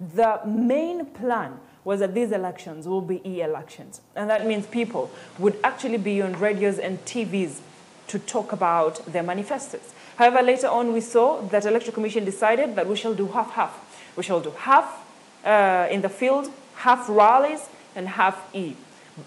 the main plan was that these elections will be e-elections. And that means people would actually be on radios and TVs to talk about their manifestos. However, later on we saw that Electoral Commission decided that we shall do half-half. We shall do half uh, in the field, half rallies, and half E.